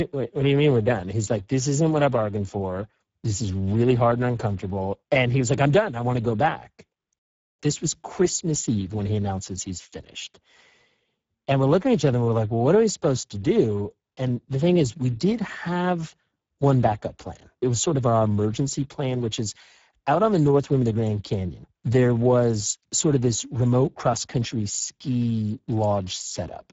you, what do you mean we're done? He's like, this isn't what I bargained for. This is really hard and uncomfortable. And he was like, I'm done. I want to go back. This was Christmas Eve when he announces he's finished. And we're looking at each other and we're like, well, what are we supposed to do? And the thing is, we did have one backup plan. It was sort of our emergency plan, which is out on the north rim of the Grand Canyon, there was sort of this remote cross country ski lodge setup.